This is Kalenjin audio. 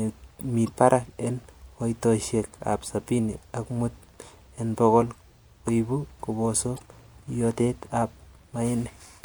nemiten barak en koitosiek ab sabini ak mut en bogol koibu kobosok iyootet ab mainik.